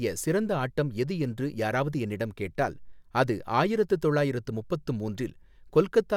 சிறந்த ஆட்டம் எது என்று யாராவது என்னிடம் கேட்டால், அது ஆயிரத்து தொள்ளாயிரத்து முப்பத்து மூன்றில் கொல்கத்தா